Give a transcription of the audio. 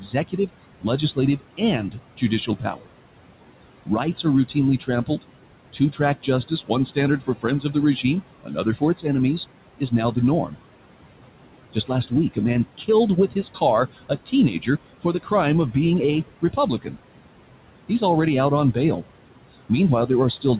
executive, legislative, and judicial power. Rights are routinely trampled, Two track justice, one standard for friends of the regime, another for its enemies, is now the norm. Just last week, a man killed with his car a teenager for the crime of being a Republican. He's already out on bail. Meanwhile, there are still